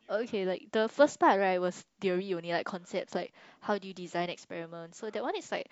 okay like the first part right was theory only like concepts like how do you design experiments so that one is like